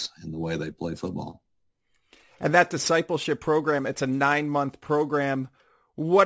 and the way they play football. And that discipleship program, it's a nine-month program. What